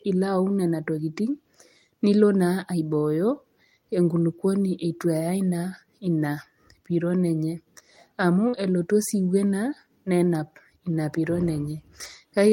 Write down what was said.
ilo aun nena tokitin, nilo naa aibooyo enkuluponi eitu eyai naa ina piron enye amuu elotu esiwuo naa nenap ina piron enye. Kake